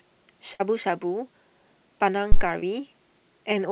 Shabu Shabu Panang Curry and